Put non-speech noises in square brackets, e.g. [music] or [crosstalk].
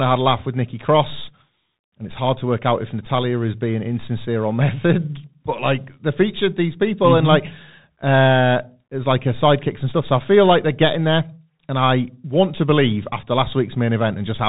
of had a laugh with Nikki Cross, and it's hard to work out if Natalya is being insincere or [laughs] method. But like they featured these people, mm-hmm. and like uh, it's like her sidekicks and stuff. So I feel like they're getting there and I want to believe after last week's main event and just how